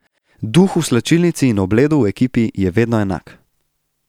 Duh v slačilnici in ob ledu v ekipi je vedno enak.